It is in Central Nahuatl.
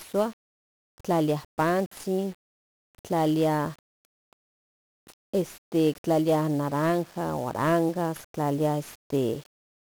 sua tlalia panzhin tlalia naranja on aranja tlalila